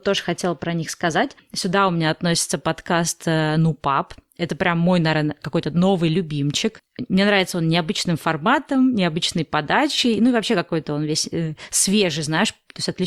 тоже хотела про них сказать. Сюда у меня относится подкаст э, «Ну, пап», это прям мой, наверное, какой-то новый любимчик. Мне нравится он необычным форматом, необычной подачей, ну и вообще какой-то он весь э, свежий, знаешь, то есть